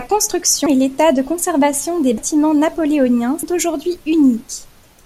construction et l'état de conservation des bâtiments napoléoniens sont aujourd'hui uniques.